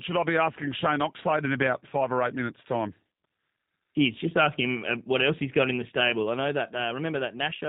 should I be asking Shane Oxlade in about five or eight minutes time? just ask him uh, what else he's got in the stable. I know that. Uh, remember that Nasho?